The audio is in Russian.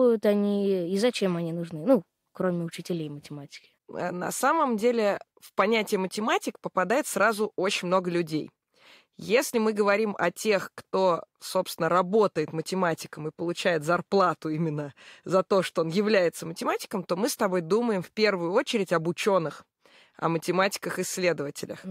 они и зачем они нужны, ну, кроме учителей математики. Э, на самом деле в понятие математик попадает сразу очень много людей. Если мы говорим о тех, кто, собственно, работает математиком и получает зарплату именно за то, что он является математиком, то мы с тобой думаем в первую очередь об ученых, о математиках-исследователях. Ну,